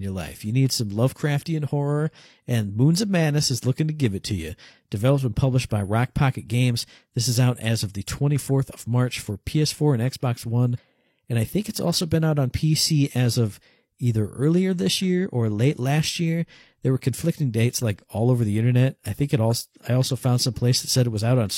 your life. You need some Lovecraftian horror, and Moons of Madness is looking to give it to you. Developed and published by Rock Pocket Games, this is out as of the 24th of March for PS4 and Xbox One, and I think it's also been out on PC as of either earlier this year or late last year. There were conflicting dates like all over the internet. I think it also I also found some place that said it was out on